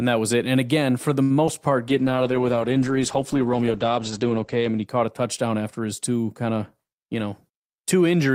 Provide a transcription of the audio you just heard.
And that was it. And again, for the most part, getting out of there without injuries. Hopefully, Romeo Doubs is doing okay. I mean, he caught a touchdown after his two kind of, you know, two injuries